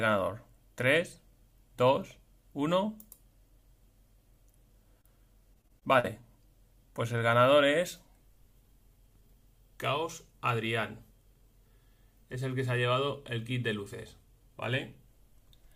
ganador. 3, 2, 1. Vale, pues el ganador es Caos Adrián. Es el que se ha llevado el kit de luces, ¿vale?